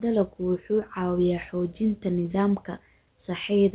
Dalaggu wuxuu caawiyaa xoojinta nidaamka sahayda